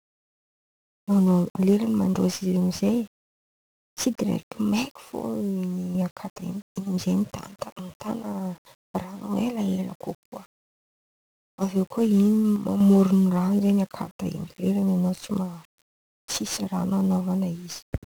An̈ao leran̈y mandrôzy izy amizay tsy direkity maiky fo in̈y akata in̈y, in̈y amizay mitan̈a ran̈o elaela kokoa, avy eo koa in̈y mamoron̈o ran̈o zen̈y akata in̈y leran̈y an̈ao tsy ma-tsisy ran̈o anan̈ana izy.